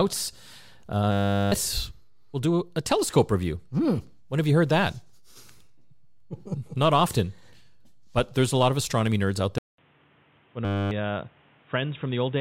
about. Uh, bit, we'll do a telescope review. Hmm. When have you heard that? Not often, but there's a lot of astronomy nerds out there. One uh, friends from the old